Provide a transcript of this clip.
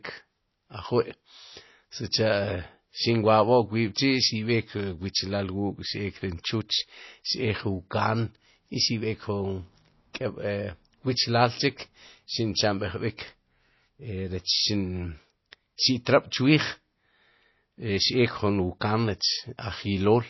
ajwi' sicha' xi'n wawo'k wiib' chi' xi'b'eek ri wichilaa quuk' xeek rin chuuch, xeek jun wkaan, i xi'béej jun k'eeb'wichilaal, chik xe'nchamb'ejb'ik, rech xin xi'ttrab' chwiij, xeek jun wkaan rech ajylool.